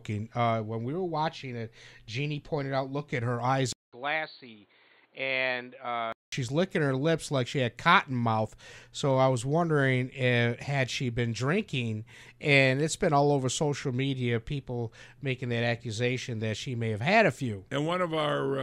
joking. Uh, when we were watching it, Jeannie pointed out, "Look at her eyes are glassy." And uh, she's licking her lips like she had cotton mouth. So I was wondering, if, uh, had she been drinking? And it's been all over social media, people making that accusation that she may have had a few. And one of our,